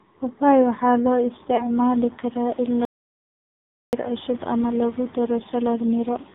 Papaya waxaa loo isticmaali karaa in cusub ama lagu daro salad miro.